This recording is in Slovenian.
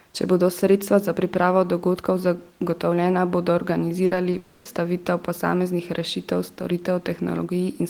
Če bodo sredstva za pripravo dogodkov zagotovljena, bodo organizirali predstavitev posameznih rešitev, storitev, tehnologij in